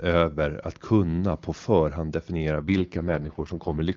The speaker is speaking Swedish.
över att kunna på förhand definiera vilka människor som kommer